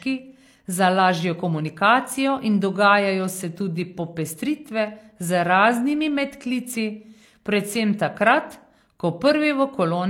za lažjo komunikacijo in dogajajo se tudi popestritve z raznimi medklici, predvsem takrat, ko prvi v koloni